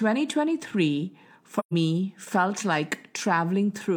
2023 for me felt like traveling through